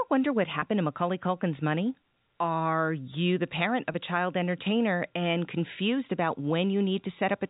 wonder what happened to Macaulay Culkin's money? Are you the parent of a child entertainer and confused about when you need to set up a